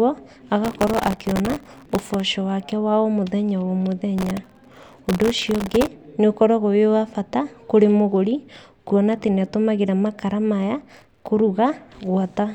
agakorwo akĩona ũboco wake wa o mũthenya o mũthenya, ũndũ ũcio ũngĩ, nĩ ũkoragwo wĩ wa bata kũrĩ mũgũri, kuona atĩ nĩ atũmagĩra makara maya kũruga gwata